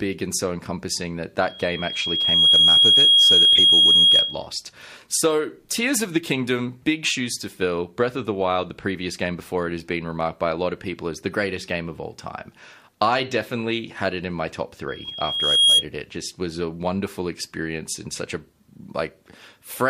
big and so encompassing that that game actually came with a map of it so that people wouldn't get lost. So Tears of the Kingdom, big shoes to fill. Breath of the Wild, the previous game before it, has been remarked by a lot of people as the greatest game of all time. I definitely had it in my top three after I played it. It just was a wonderful experience in such a like fresh